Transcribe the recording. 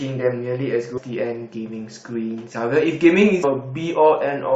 them nearly as good D_N gaming screen however if gaming is your B O N O